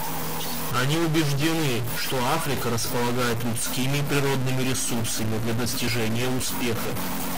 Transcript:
Они убеждены, что Африка располагает людскими и природными ресурсами для достижения успеха.